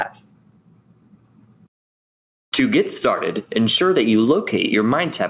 path. To get started, ensure that you locate your MindTap